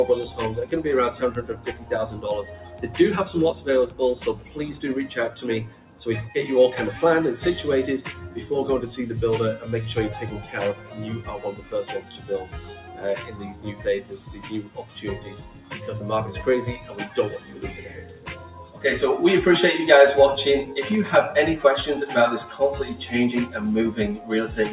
Brothers homes are gonna be around $750,000. They do have some lots available, so please do reach out to me so we can get you all kind of planned and situated before going to see the builder and making sure you're taken care of and you are one of the first ones to build uh, in these new phases, these new opportunities because the market's crazy and we don't want you losing out. Okay, so we appreciate you guys watching. If you have any questions about this constantly changing and moving real estate